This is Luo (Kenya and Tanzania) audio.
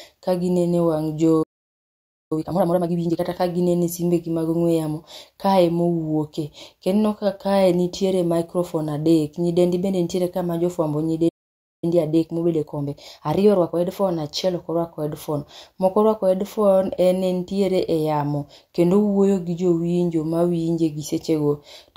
ka gi nen e e wang' jowi ka moro amaora ma gi winje kata ka gi nene e simbe gi mag ong'we yamo kae ema gi wuoke ineno ka kae ni gi microphomne adek, nyidende mende nitie kae ma jo fwambo nyidendi adek , ma obedo e kombe, aroiyo orwako headphone ,ma ok orwako headpohone en en e yamo kendo owuoyo gi jo winjo ma winje e seche go to